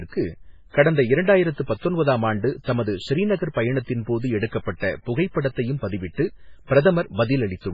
பதிவிற்கு, கடந்த இரண்டாயிரத்து பத்தொன்பதாம் ஆண்டு தமது ஸ்ரீநகர் பயணத்தின் போது எடுக்கப்பட்ட புகைப்படத்தையும் பதிவிட்டு பிரதமர் பதிலளித்துள்ளார்.